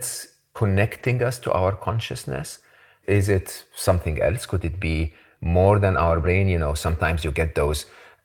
that's connecting us to our consciousness? Is it something else? Could it be more than our brain? You know, sometimes you get those